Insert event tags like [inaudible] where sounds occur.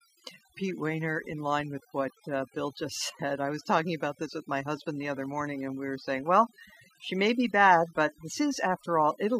Pete Wehner, in line with what uh, Bill just [laughs] said, I was talking about this with my husband the other morning, and we were saying, well, she may be bad, but this is, after all, Italy